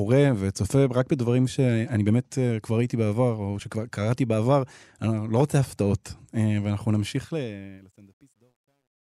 וצופה רק בדברים שאני באמת אה, כבר ראיתי בעבר, או שכבר קראתי בעבר, אני לא רוצה הפתעות. אה, ואנחנו נמשיך לסטנדאפיסט דור כאן,